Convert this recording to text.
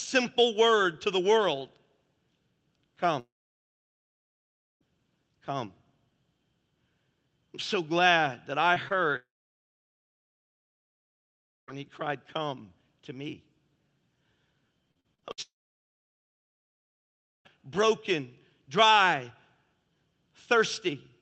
simple word to the world come. Come. I'm so glad that I heard when he cried, Come to me. I'm broken, dry, thirsty.